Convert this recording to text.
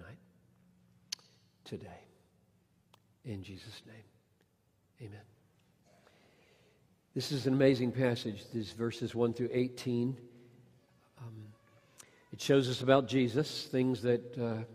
tonight, today. In Jesus' name, amen. This is an amazing passage, these verses 1 through 18. Um, it shows us about Jesus, things that uh,